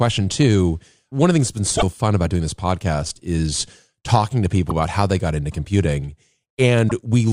question too, one of the things that's been so fun about doing this podcast is talking to people about how they got into computing and we